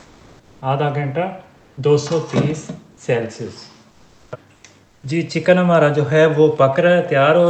आधा घंटा 230 सेल्सियस जी चिकन हमारा जो है वो पक रहा है तैयार हो